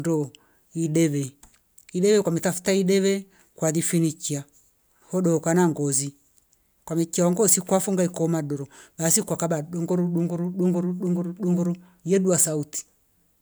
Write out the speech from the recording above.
iindo ideve ile kwametafuta ideve kwalifinikia hodoka na ngozi kwamichia ngozi kwafunge ikoma doro lasi kwa kaba "dongoro dunguro dunguro dunguro dunguro dunguro dunguro" yedua sauti